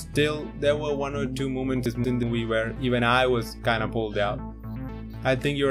Still, there were one or two moments in this movie where even I was kinda pulled out. I think your